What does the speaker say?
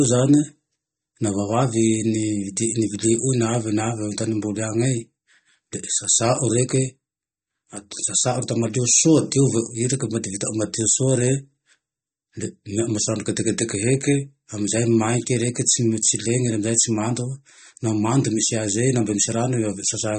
io zane, lafa avy i nividi-niviliao iny, niavy antanim-boly ane de sasao reke. Sasao atao malio soa, diovy, i reke vitao madio soa re, de omeo masoandro kedekedeky heke ame zay maike reke, tsy lene, tsy mando. Naho mando e misy aze e, naho mbe misy rano i ave nisasane